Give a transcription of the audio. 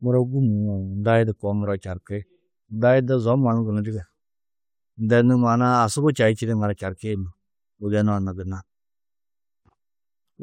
muro gûmuũ uũ ndai di koo, mura čarki. Ndai de zo mannu gunú dige, ndai nû maana-ã asubu čaî ŋadu čarkini, widenu-ã na gunna.